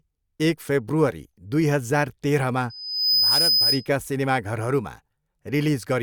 एक फेब्रुअरी, दुई हजार तेह्रमा भारतभरिका सिनेमाघरहरूमा रिलिज